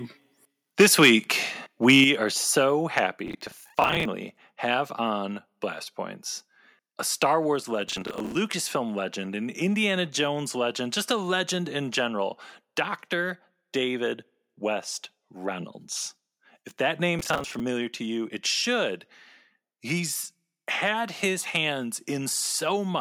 This week, we are so happy to finally have on Blast Points a Star Wars legend, a Lucasfilm legend, an Indiana Jones legend, just a legend in general, Dr. David West Reynolds. If that name sounds familiar to you, it should. He's had his hands in so